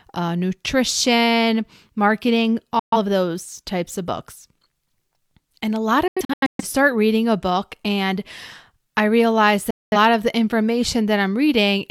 uh, nutrition, marketing, all of those types of books. And a lot of times I start reading a book and I realize that lot of the information that I'm reading